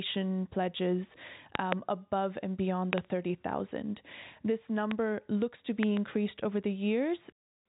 pledges um, above and beyond the 30,000. This number looks to be increased over the years.